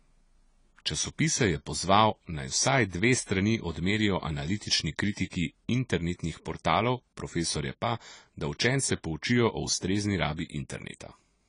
Časopise je pozval, naj vsaj dve strani odmerijo analitični kritiki internetnih portalov, profesorje pa, da učence poučijo o ustrezni rabi interneta.